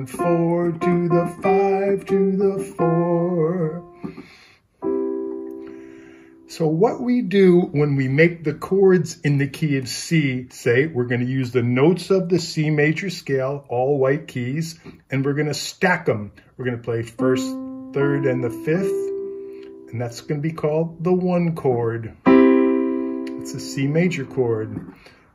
four, to the five, to the four. So what we do when we make the chords in the key of C, say we're going to use the notes of the C major scale, all white keys, and we're going to stack them. We're going to play first, third, and the fifth, and that's going to be called the one chord. It's a C major chord.